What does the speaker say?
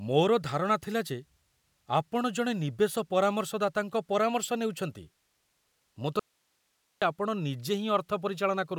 ମୋର ଧାରଣା ଥିଲା ଯେ ଆପଣ ଜଣେ ନିବେଶ ପରାମର୍ଶଦାତାଙ୍କ ପରାମର୍ଶ ନେଉଛନ୍ତି, ମୁଁ ତ ଆପଣ ନିଜେ ହିଁ ଅର୍ଥ ପରିଚାଳନା